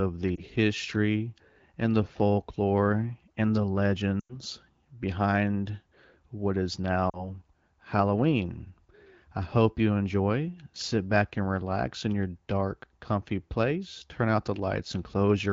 of the history and the folklore and the legends behind what is now Halloween. I hope you enjoy. Sit back and relax in your dark, comfy place. Turn out the lights and close your